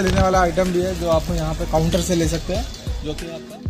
से लेने वाला आइटम भी है जो आप यहाँ पे काउंटर से ले सकते हैं जो कि आपका